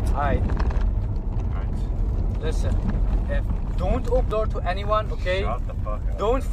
Alright. Listen, if, don't open door to anyone, okay? Shut the fuck up. Don't